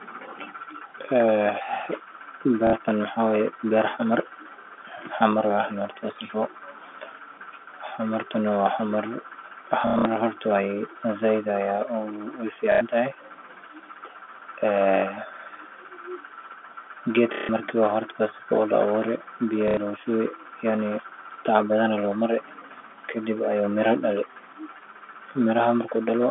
Beertan waa beer Xamar, Xamartuna si weyn ayay ugu fiican tahay geedkan. Marka first of all waa la abuuray, biyo ayaa lagu shubay, tacab badan ayaa loo huray. Kadib ayuu miro dhalaa. Miraha markuu dhasho